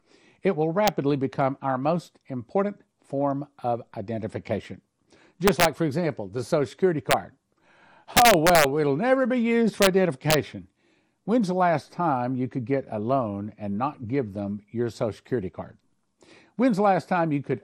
it will rapidly become our most important form of identification. Just like, for example, the Social Security card. Oh, well, it'll never be used for identification. When's the last time you could get a loan and not give them your Social Security card? When's the last time you could